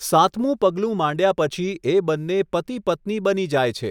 સાતમું પગલું માંડ્યા પછી એ બંને પતિ પત્ની બની જાય છે.